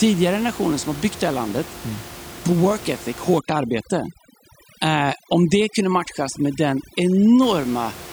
tidigare generationer som har byggt det här landet mm. på work ethic, hårt arbete. Eh, om det kunde matchas med den enorma